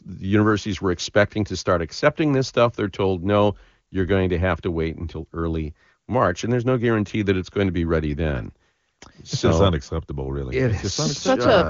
the universities were expecting to start accepting this stuff. They're told, no, you're going to have to wait until early March, and there's no guarantee that it's going to be ready then. It's so, just unacceptable, really. It it's just unacceptable.